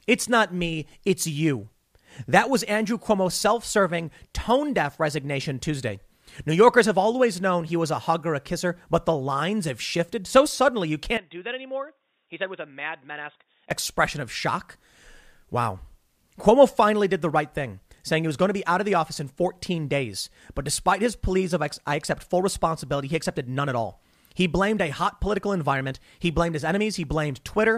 It's not me, it's you. That was Andrew Cuomo's self serving, tone deaf resignation Tuesday. New Yorkers have always known he was a hugger, a kisser, but the lines have shifted so suddenly you can't do that anymore, he said with a madman esque expression of shock. Wow. Cuomo finally did the right thing, saying he was going to be out of the office in 14 days. But despite his pleas of, I accept full responsibility, he accepted none at all. He blamed a hot political environment. He blamed his enemies. He blamed Twitter.